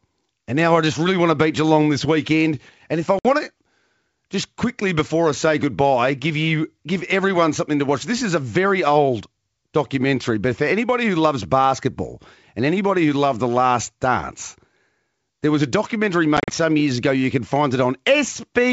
and now I just really want to beat Geelong this weekend. And if I want to, just quickly before I say goodbye, give you give everyone something to watch. This is a very old documentary. But for anybody who loves basketball and anybody who loved The Last Dance, there was a documentary made some years ago. You can find it on SBS